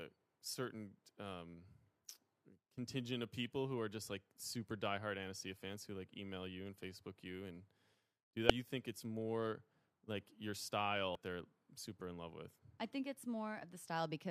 certain um, contingent of people who are just like super diehard Anastasia fans who like email you and Facebook you and do that, do you think it's more like your style that they're super in love with? I think it's more of the style